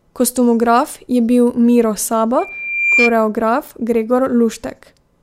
Kostumograf je bil Miro Sabo, koreograf Gregor Luštek.